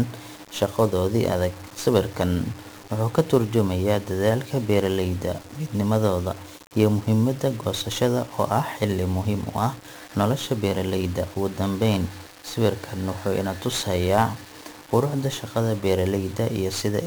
shaqadoodii adag. Sawirkan wuxuu ka turjumayaa dadaalka beeraleyda, midnimadooda, iyo muhiimadda goosashada oo ah xilli muhiim u ah nolosha beeraleyda. Ugu dambayn, sawirkan wuxuu ina tusayaa quruxda shaqada beeraleyda iyo sida